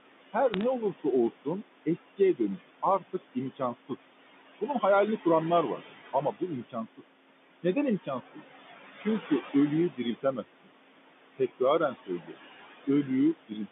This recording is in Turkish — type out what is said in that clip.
Her ne olursa olsun eskiye dönüş artık imkansız. Bunun hayalini kuranlar var ama bu imkansız. Neden imkansız? Çünkü ölüyü diriltemezsiniz. Tekraren söyleyeyim. Ölüyü